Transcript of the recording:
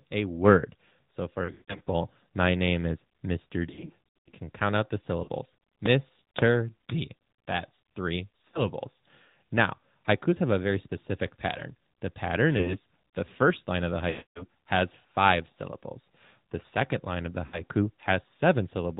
a word. So, for example, my name is Mr. D, so we can count out the syllables. Mr. D. That's three syllables. Now, haikus have a very specific pattern. The pattern is the first line of the has five syllables. The second line of the haiku has seven syllables,